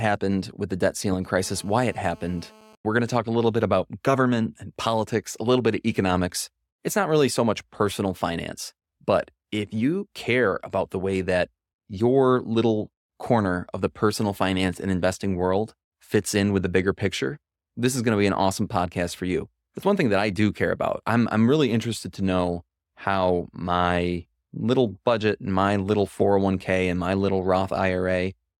happened with the debt ceiling crisis, why it happened. We're going to talk a little bit about government and politics, a little bit of economics. It's not really so much personal finance, but if you care about the way that your little corner of the personal finance and investing world fits in with the bigger picture, this is going to be an awesome podcast for you. It's one thing that I do care about. I'm, I'm really interested to know how my little budget and my little 401k and my little Roth IRA,